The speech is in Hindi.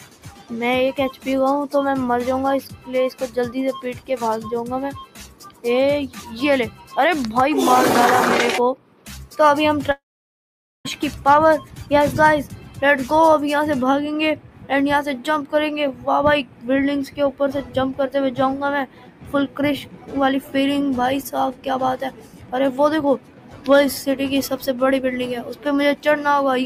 मैं एक एच पी का हूँ तो मैं मर जाऊँगा इसलिए इसको जल्दी से पीट के भाग जाऊँगा मैं ए ये ले अरे भाई मार डाला मेरे को तो अभी हम ट्राई क्रिश की power yes guys let go अभी यहाँ से भागेंगे एंड यहाँ से जंप करेंगे वाह भाई बिल्डिंग्स के ऊपर से जंप करते हुए जाऊँगा मैं फुल क्रिश वाली फीलिंग भाई साहब क्या बात है अरे वो देखो वो इस सिटी की सबसे बड़ी बिल्डिंग है उस पर मुझे चढ़ना होगा यस